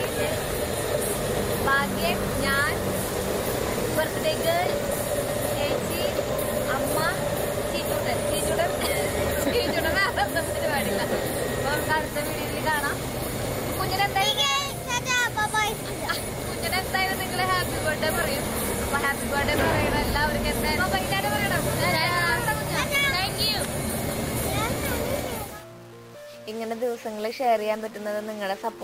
ഞാൻ ബർത്ത്ഡേക്ക് ചേച്ചി അമ്മ ചീച്ചൂട്ടൻ ചീച്ചൂട്ടൻ അപ്പോൾ അടുത്ത വീഡിയോയിൽ കാണാം ഹാപ്പി ബർത്ത്ഡേ പറയും ഹാപ്പി ബർത്ത്ഡേ എല്ലാവർക്കും എന്തായാലും ഇങ്ങനെ ദിവസങ്ങൾ ഷെയർ ചെയ്യാൻ പറ്റുന്നത് നിങ്ങളുടെ സപ്പോർട്ട്